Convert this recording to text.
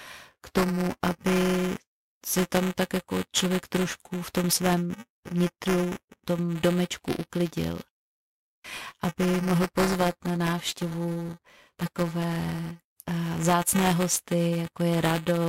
k tomu, aby se tam tak jako člověk trošku v tom svém vnitru, tom domečku uklidil. Aby mohl pozvat na návštěvu takové uh, eh, zácné hosty, jako je radost,